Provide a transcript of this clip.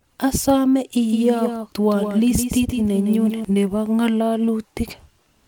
Asome iyotwon liistiit nenyun nebo ngalalutik